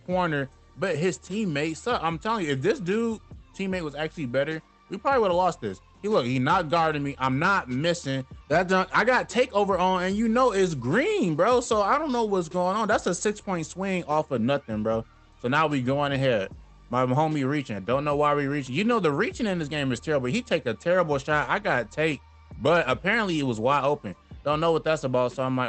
corner but his teammate, suck. I'm telling you, if this dude teammate was actually better, we probably would have lost this. He look, he not guarding me. I'm not missing that dunk. I got takeover on, and you know it's green, bro. So I don't know what's going on. That's a six point swing off of nothing, bro. So now we going ahead. My homie reaching. Don't know why we reaching. You know the reaching in this game is terrible. He take a terrible shot. I got take, but apparently it was wide open. Don't know what that's about. So I'm like,